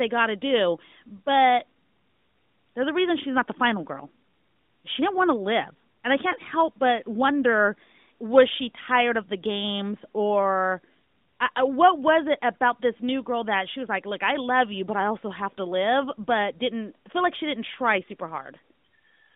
they got to do, but there's a reason she's not the final girl. She didn't want to live. And I can't help but wonder was she tired of the games or uh, uh, what was it about this new girl that she was like, look, I love you, but I also have to live, but didn't feel like she didn't try super hard.